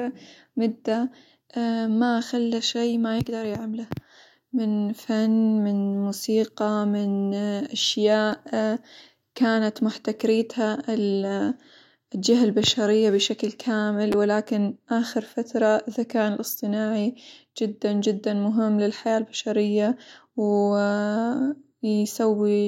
مدة ما خلى شي ما يقدر يعمله، من فن، من موسيقى، من أشياء كانت محتكريتها -ال- الجهة البشرية بشكل كامل، ولكن آخر فترة الذكاء الاصطناعي جدًا جدًا مهم للحياة البشرية، و يسوى